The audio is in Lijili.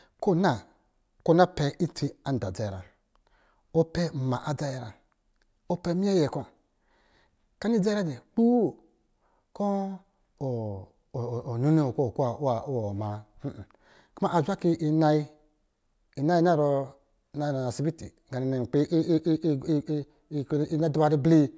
kɔ̄ ɔ na kɔ̄ na pɛ itsi an da dza nyɛnyra ɔ pɛ nma adzu nyɛnyra ɔ pɛ minyɛ ayɛ kɔ̄. Ka ni dza nyɛ nyra dɛ kpo kɔ̄ wɔ nini wɔ ninɔɔ kɔ̄ wɔ kɔ̄ iwɔ ma. Kuma a zwa kɔ̄ yi na yi, ina yi na zɔrɔ, na yi na sibiti he na duba ribli yi.